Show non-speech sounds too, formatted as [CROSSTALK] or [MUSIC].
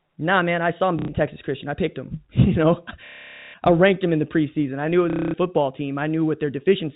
nah, man, I saw him beating Texas Christian. I picked him. [LAUGHS] You know, [LAUGHS] ranked him in the preseason. I knew it was football team. I knew what their deficiencies